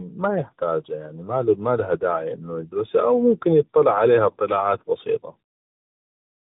ما يحتاجه يعني ما لها داعي أو ممكن يطلع عليها اطلاعات بسيطة